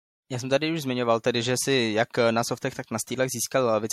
Já jsem tady už zmiňoval tedy, že si jak na softech, tak na stýlech získal